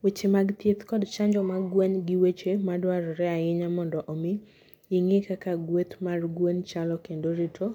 Weche mag thieth kod chanjo mag gwen gin weche madwarore ahinya mondo omi ing'e kaka kweth mar gwen chalo kendo rito